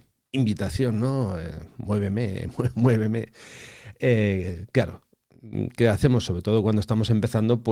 invitación, ¿no? Eh, muéveme, muéveme. Eh, claro, ¿qué hacemos? Sobre todo cuando estamos empezando,